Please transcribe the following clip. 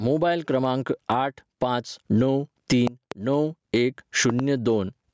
mobile क्रमांक आठ पांच णव तीन णव एक शुन्य दोन